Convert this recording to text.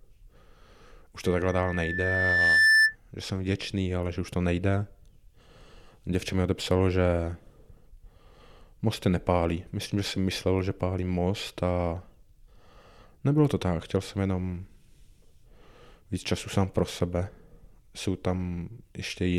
už to takhle dál nejde a že jsem vděčný, ale že už to nejde. Děvče mi odepsalo, že mosty nepálí. Myslím, že jsem myslel, že pálí most a nebylo to tak. Chtěl jsem jenom víc času sám pro sebe. Jsou tam ještě